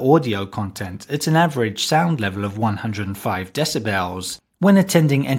audio content at an average sound level of 105 decibels, when attending